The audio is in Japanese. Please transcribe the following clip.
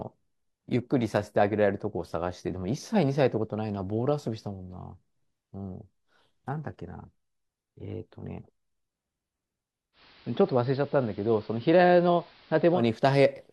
の、ゆっくりさせてあげられるとこを探して、でも1歳、2歳ってことないな、ボール遊びしたもんな。うん。なんだっけな。えっとね、ちょっと忘れちゃったんだけど、その平屋の建物に2